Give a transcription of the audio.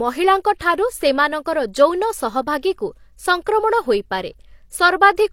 ମହିଳାଙ୍କ ଠାରୁ ସେମାନଙ୍କର ଯୌନ ସହଭାଗୀକୁ ସଂକ୍ରମଣ ହୋଇପାରେ, ସର୍ବାଧିକ